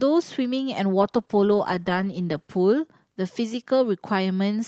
swimming and water polo are done in the pool the physical requirements